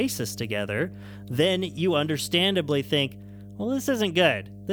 racist together, then you understandably think, well, this isn't good.